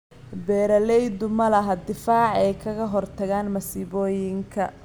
Beeraleydu ma laha difaac ay kaga hortagaan masiibooyinka.